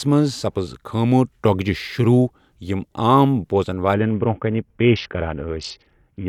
منزسپزٕ 'خیمہٕ' ٹۄگجہ شروع، یِم عام بوزن والٮ۪ن برونٛہہ کنہ پیش کران ٲسۍ،